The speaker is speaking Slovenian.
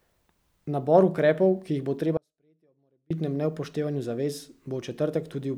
Nabor ukrepov, ki jih bo treba morebitnem neupoštevanju zavez, bo v četrtek tudi